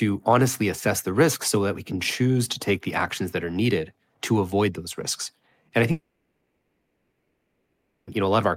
to honestly assess the risks so that we can choose to take the actions that are needed to avoid those risks. And I think you know, a lot of our